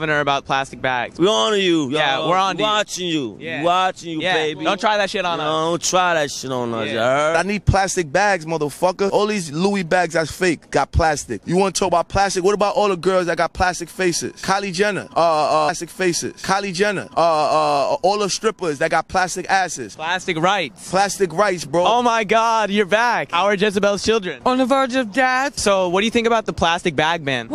about plastic bags? We on you. Yeah, we're on watching you. you. Yeah. Watching you, yeah. baby. Don't try that shit on no, us. Don't try that shit on us. heard? I need plastic bags, motherfucker. All these Louis bags that's fake got plastic. You want to talk about plastic? What about all the girls that got plastic faces? Kylie Jenner. Uh, uh, uh, all the strippers that got plastic asses. Plastic rights. Plastic rights, bro. Oh my God, you're back. Our Jezebel's children. On the verge of death. So what do you think about the plastic bag ban? Well,